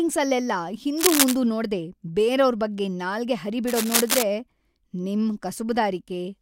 ಮೀಟಿಂಗ್ಸಲ್ಲೆಲ್ಲ ಹಿಂದುಮುಂದು ನೋಡ್ದೇ ಬೇರೆವ್ರ್ ಬಗ್ಗೆ ನಾಲ್ಗೆ ಹರಿಬಿಡೋದ್‌ ನೋಡುದ್ರೆ ನಿಮ್‌ ಕಸುಬುದಾರಿಕೆ,